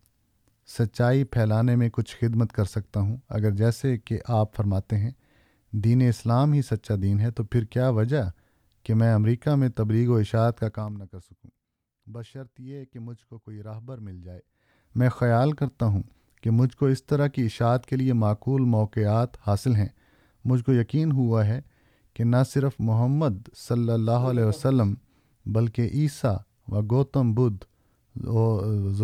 سچائی پھیلانے میں کچھ خدمت کر سکتا ہوں اگر جیسے کہ آپ فرماتے ہیں دین اسلام ہی سچا دین ہے تو پھر کیا وجہ کہ میں امریکہ میں تبلیغ و اشاعت کا کام نہ کر سکوں بشرط یہ کہ مجھ کو کوئی راہبر مل جائے میں خیال کرتا ہوں کہ مجھ کو اس طرح کی اشاعت کے لیے معقول موقعات حاصل ہیں مجھ کو یقین ہوا ہے کہ نہ صرف محمد صلی اللہ علیہ وسلم بلکہ عیسیٰ و گوتم بدھ